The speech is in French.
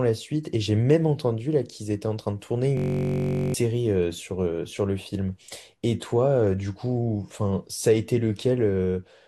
la suite, et j'ai même entendu là qu'ils étaient en train de tourner série euh, sur, euh, sur le film. Et toi, euh, du coup, enfin, ça a été lequel? euh,